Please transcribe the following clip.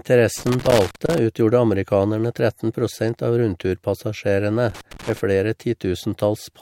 interessen dalte, utgjorde amerikanerne 13 prosent av rundturpassasjerene, med flere titusentalls